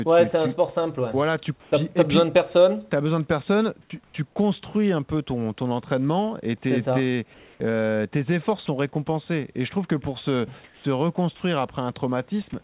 ouais, c'est un sport simple. Voilà, tu t'as, besoin de personne. T'as besoin de personne. Tu, tu, construis un peu ton, ton entraînement et tes, euh, tes, efforts sont récompensés. Et je trouve que pour se, se reconstruire après un traumatisme,